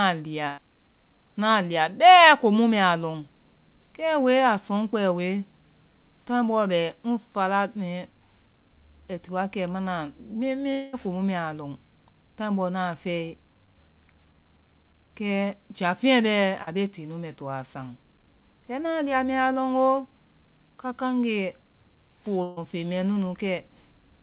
a liya, ŋna a liya bɛɛ komu mbɛ a lɔŋ, kɛ wee a soŋɔ kpɛɛ wee. Táai bɔɔ bɛ ŋ fala mɛɛ ai ma wakɛ mɛimɛi komu mbɛ a lɔŋ, táŋ bɔɔ ŋna a fɛe, kɛ jáfeŋɛ bɛɛ a bee ti nu mbɛ to a saŋ, kɛ ŋna a liya mbɛ lɔŋ oo, kaka ŋgee poo lɔŋfeŋ mɛɛ nu nu kɛ